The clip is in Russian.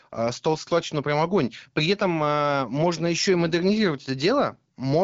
А, стол но прям огонь. При этом а, можно еще и модернизировать это дело,